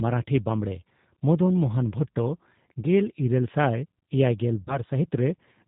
ᱢᱟᱨᱟᱴᱷᱤ ᱵᱟᱢᱲᱮ ᱢᱚᱫᱚᱱ ᱢᱳᱦᱚᱱ ᱵᱷᱚᱴᱴᱚ ᱜᱮᱞᱤᱨᱟᱹᱞ ᱥᱟᱭ ᱮᱭᱟᱭᱜᱮᱞ ᱥᱟᱦᱤᱛᱨᱮ